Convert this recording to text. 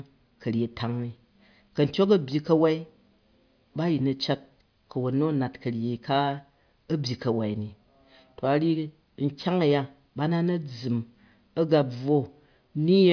ka̱ryit a̱tang ni. A̱ntyok n a̱byi kawai, ba a̱yin nu a̱ cat ka̱won nu a̱ nat ka̱ryi ka a̱ byi ka̱wai ni. To nkyang a̱ ya ba na na̱ zzum a̱ ga bvwo ni